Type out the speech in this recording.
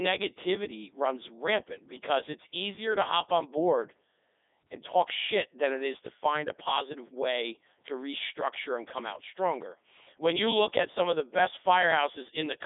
negativity runs rampant because it's easier to hop on board and talk shit than it is to find a positive way to restructure and come out stronger. When you look at some of the best firehouses in the